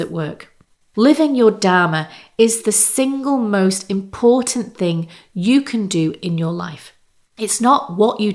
at work. Living your Dharma is the single most important thing you can do in your life. It's not what you